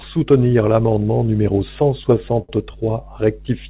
soutenir l’amendement numéro cent soixante-trois rectifié.